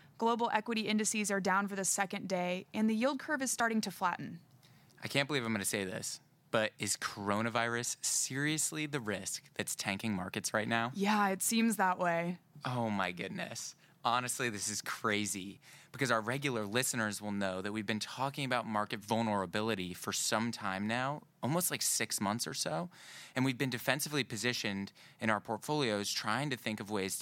Global equity indices are down for the second day, and the yield curve is starting to flatten. I can't believe I'm going to say this, but is coronavirus seriously the risk that's tanking markets right now? Yeah, it seems that way. Oh my goodness honestly, this is crazy because our regular listeners will know that we've been talking about market vulnerability for some time now, almost like six months or so. And we've been defensively positioned in our portfolios, trying to think of ways